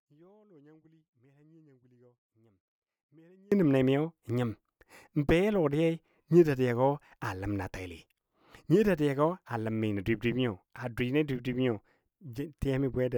nəbnemiyo n nyim n be a lodiyai nyiyo dadiya gɔ a ləm na təli. Nyiyo dadiyagɔ a ləmi nə dwib dwib nyo, doui nə dwib dwib nyo jə tiyami bwe